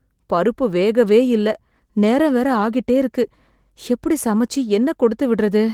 பருப்பு வேகவே இல்ல, நேரம் வேற ஆகிட்டே இருக்கு. எப்படி சமைச்சு என்ன கொடுத்து விடறது?